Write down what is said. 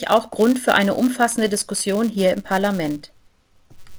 auch Grund für eine umfassende Diskussion hier im Parlament.